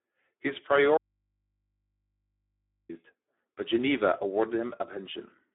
His priory razed, but Geneva awarded him a pension.